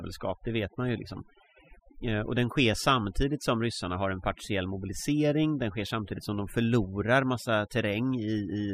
jävelskap, det vet man ju liksom. Eh, och den sker samtidigt som ryssarna har en partiell mobilisering, den sker samtidigt som de förlorar massa terräng i, i